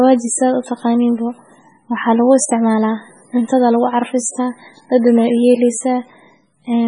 xawaji saad utagaanin bo waxa laguisticmala, cuntada lagucarfista dadan ayay uyeleysaa, een